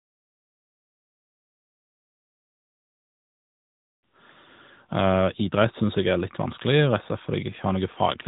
Idrett syns jeg er litt vanskelig, rett og slett fordi jeg ikke har noe faglig